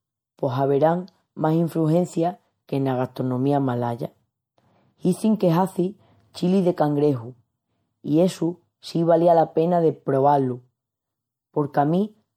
pos averán más infrugencias qu'ena gastronomía malaya. Izin que hazin chili de cangreju, i essu si valía la pena de preválu porque a mi